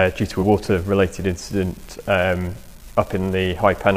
due to a water-related incident um, up in the High